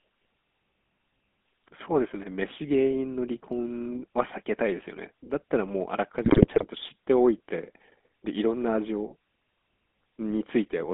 そうですね。飯原因の離婚は避けたいですよね。だったらもうあらかじめちゃんと知っておいて、で、いろんな味を、についてお